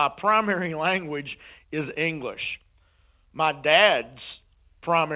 primary language is English. My dad's